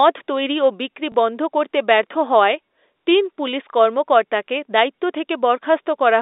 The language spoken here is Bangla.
মদ তৈরি ও বিক্রি বন্ধ করতে ব্যর্থ হওয়ায় তিন পুলিশ কর্মকর্তাকে দায়িত্ব থেকে বরখাস্ত করা